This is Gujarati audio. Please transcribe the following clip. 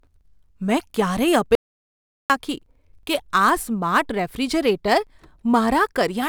મેં ક્યારેય અપેક્ષા રાખી કે આ સ્માર્ટ રેફ્રિજરેટર મારા કરિયાણા